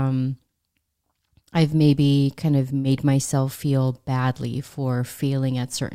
um, I've maybe kind of made myself feel badly for failing at